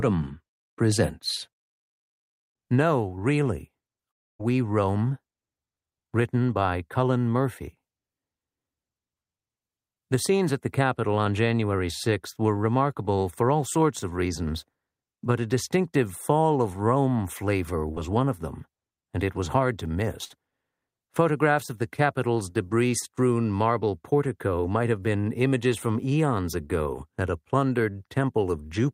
Audm presents. No, really, We Rome? Written by Cullen Murphy. The scenes at the Capitol on January 6th were remarkable for all sorts of reasons, but a distinctive fall of Rome flavor was one of them, and it was hard to miss. Photographs of the Capitol's debris strewn marble portico might have been images from eons ago at a plundered temple of